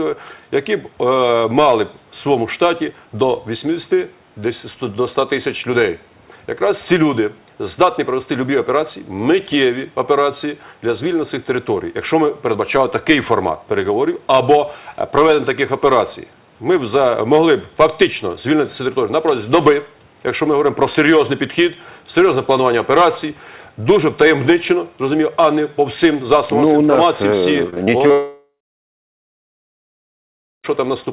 які б е, мали б в своєму штаті до 80 до 100 тисяч людей. Якраз ці люди здатні провести любі операції, миттєві операції для звільнення цих територій, якщо ми передбачали такий формат переговорів або е, проведення таких операцій. Ми б за, могли б фактично звільнити ці території на протязі доби, якщо ми говоримо про серйозний підхід, серйозне планування операцій дуже таємничено, зрозумів, а не по всім засобам ну, інформації. Е, всі нічого що там